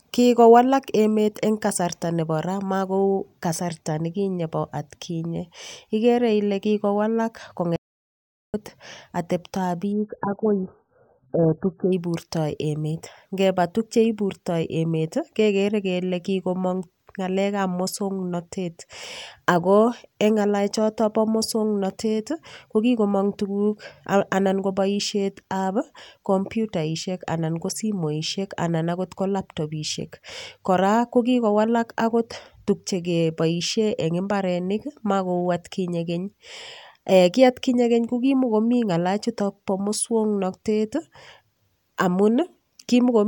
Kikowalak emet eng' kasarta nebo ra makou kasarta nekinye bo atkinye igere ile kikowalak kong'etkei akot ateptoab biik akoi tukche iburtoi emet ngeba tukcheiburtoi emet kekere kele kikomong ng'alekab muswang'natet ako eng' ng'alechoto bo muswang'natet ko kikomong tuguk anan ko boishetab komputaishek anan kosimoishek anan ako ko laptopishek kora ko kikowalak akot tukchekeboishe eng' imbarenik makou atkinye keny ki atkinye keny ko kimikomi ng'alachuto bo muswang'natet amun kimikomi